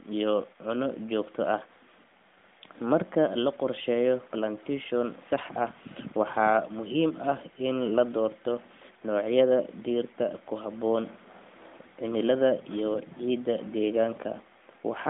iyo cunno joogto ah. Marka la qorsheeyo plantation sax ah, waxaa muhiim ah in la doorto noocyada dhirta ku habboon cimilada iyo ciidda deegaanka. Waxaa